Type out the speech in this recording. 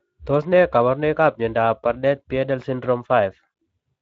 Tos ne kaborunoikap miondop Bardet Biedl syndrome 5?